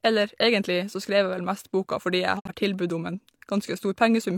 Eller, egentlig så skreiv jeg vel mest boka fordi jeg har tilbud om en ganske stor pengesum